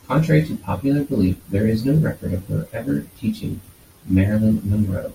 Contrary to popular belief, there is no record of her ever teaching Marilyn Monroe.